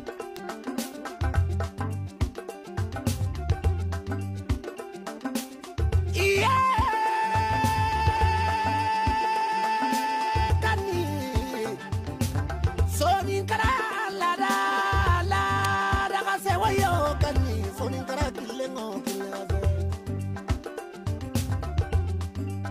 Yeah!